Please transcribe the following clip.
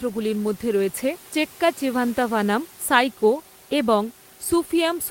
মধ্যে রয়েছে চেক্কা চিভান্থা ভানাম, সাইকো এবং সুফিয়াম